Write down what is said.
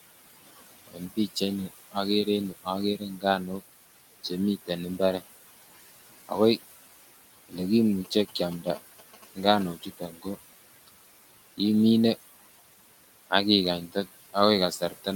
Eng pichaiini agere eng yu, agere nganok chemiten imbaret, ako lekimuche keamda ngano chuton ko imine ak ingany akoi kasarta